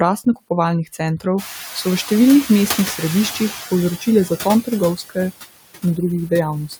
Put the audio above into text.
porast nakupovalnih centrov so v številnih mestnih središčih povzročile zaton trgovske in drugih dejavnosti.